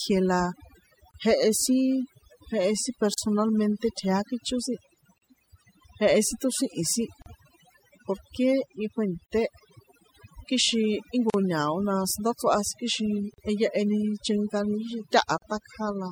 ijie̱ la jehe sin, jehe sin personalmente tjeá kícho sin, jehe sin ṭóxríhi̱n sin, porké nkekuènṭé kixin íjnko ña̱o na tsondáchroha sin kixin jehya eni chenkani kixin táha tákja la